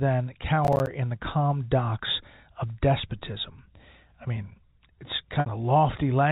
than cower in the calm docks of despotism. I mean, it's kind of lofty